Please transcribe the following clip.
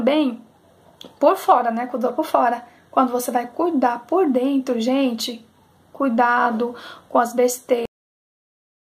também por fora, né? Cuidar por fora. Quando você vai cuidar por dentro, gente, cuidado com as besteiras.